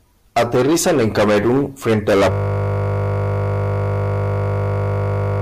Aterrizan en Camerún, frente a la